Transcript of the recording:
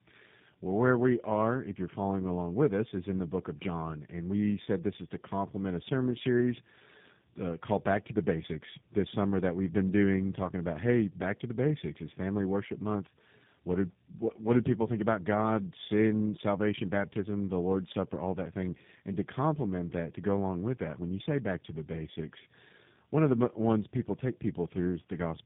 Well, where we are, if you're following along with us, is in the book of John. And we said this is to complement a sermon series uh, called Back to the Basics this summer that we've been doing, talking about, hey, back to the basics. It's Family Worship Month. What do, what, what do people think about God, sin, salvation, baptism, the Lord's Supper, all that thing? And to complement that, to go along with that, when you say back to the basics, one of the ones people take people through is the Gospel